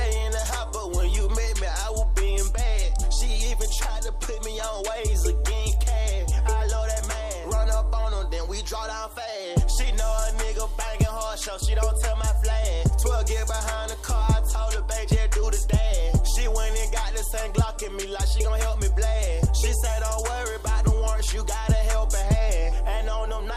in the hot, but when you met me, I was being bad. She even tried to put me on ways again, cash. I love that man. Run up on him, then we draw down fast. She know a nigga banging hard, so she don't tell my flag. 12 get behind the car, I told her, baby, yeah, do the dash. She went and got the same Glock in me, like she gon' help me blast. She said, don't worry about the warrants, you got